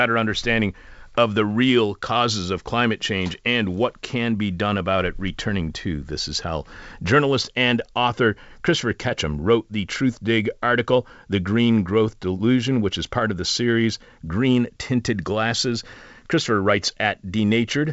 better understanding of the real causes of climate change and what can be done about it returning to This Is Hell. Journalist and author Christopher Ketcham wrote the Truthdig article, The Green Growth Delusion, which is part of the series Green Tinted Glasses. Christopher writes at Denatured,